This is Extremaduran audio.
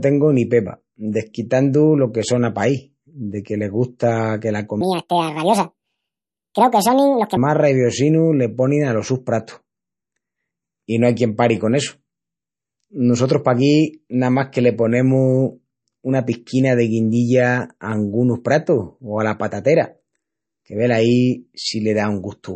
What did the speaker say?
tengu ni peba desquitandu lo que sona paí deque les gusta que la comía estea raviosa. Creu que sonin los que más raviosinu le ponin alos sus pratus. I no ai quien pari con essu. Nusotrus paquí namás que le ponemus una pisquina de guindilla a angunus pratus o ala patatera, que velaí si le da un gustu